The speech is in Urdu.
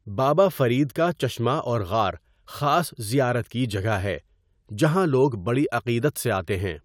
بابا فرید کا چشمہ اور غار خاص زیارت کی جگہ ہے جہاں لوگ بڑی عقیدت سے آتے ہیں.